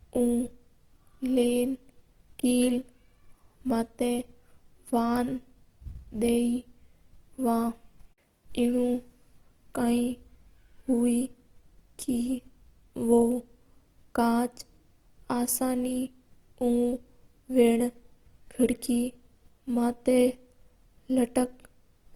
तार